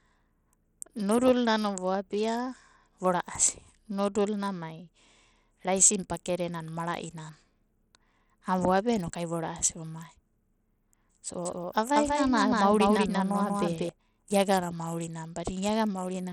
nudul nano vo abidia vo ra'asi. Nudul na mai raisi na pakete na marainana, anana voabi inoku vo ra'asi vo mai. Avainana maurinana nonoabe iagana mauri nana. Badina iagana maorinana